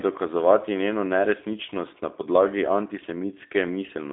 dokazovati njeno neresničnost na podlagi antisemitske miselnosti.